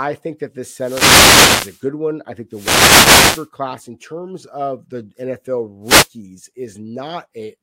I think that this center class is a good one. I think the wide receiver class, in terms of the NFL rookies, is not a,